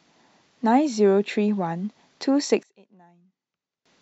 nine zero three one two six eight nine